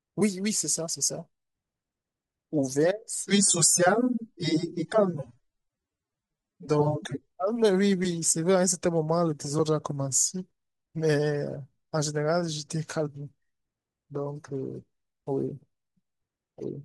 oui, oui, c'est ça, c'est ça. Ouvert, suis social et, et calme. Donc, calme, oui, oui, c'est vrai, à un certain moment, le désordre a commencé, mais euh, en général, j'étais calme. Donc, euh, oui. Oui,